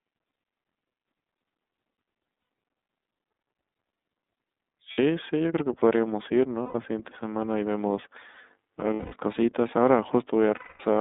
Sí, sí, yo creo que podríamos ir, ¿no? La siguiente semana y vemos algunas cositas. Ahora justo voy a revisar